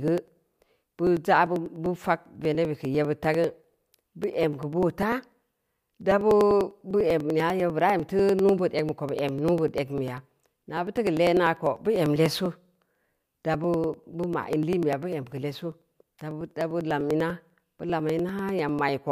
geu bu za’ bu fag venebu keu yebbid ta geu bu em keu boo ta, dabu bu eg nya yebbid bura em teu nuu bood egn bu ko bu em nuu-bood egnbeya, nga buteu keu le naa ko bae m lesu, dabu bu mo’ in liin beya bu em keu lesu dabu lam ina bu lam in haaa nyam mai